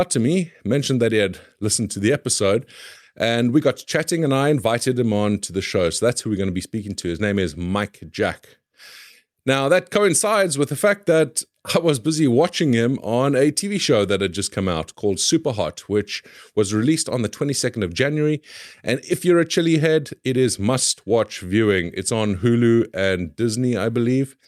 out to me, mentioned that he had listened to the episode, and we got chatting, and I invited him on to the show. So that's who we're going to be speaking to. His name is Mike Jack. Now, that coincides with the fact that I was busy watching him on a TV show that had just come out called Super Hot, which was released on the 22nd of January. And if you're a chili head, it is must watch viewing. It's on Hulu and Disney, I believe.